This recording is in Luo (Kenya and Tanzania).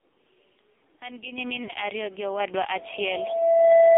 "An gi nyimine ariyo gi owadwa achiel.